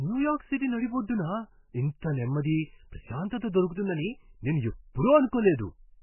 New York City నడిబొడ్డున ఇంత నెమ్మది, ప్రశాంతత దొరుకుతుందని నేను ఎప్పుడూ అనుకోలేదు!